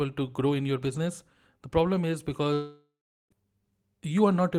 able to grow in your business the problem is because you are not